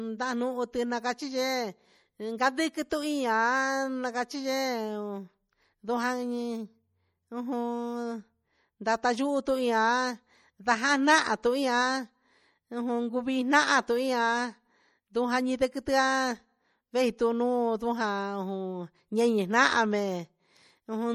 nda nuhun cachi yee ndaquiti tu iya na cachi yee tata yuhu tuian ta janahan tuian un jun vinahan ndujaa quitian vitunian jaan juun nii nahan jeen